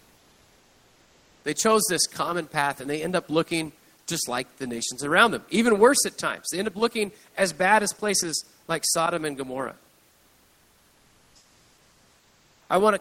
They chose this common path and they end up looking just like the nations around them, even worse at times. They end up looking as bad as places like Sodom and Gomorrah. I want to